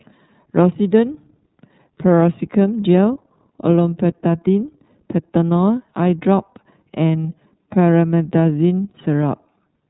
Rosiden Piroxicam Gel Olopatadine Patanol Eyedrop and Promethazine Syrup